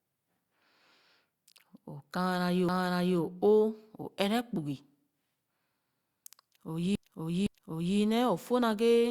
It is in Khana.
o kaana ye o’oo o ɛrɛ kpugi o yii ne ofo naghe